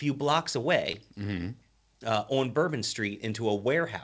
few blocks away. Mm-hmm. Uh, on Bourbon Street into a warehouse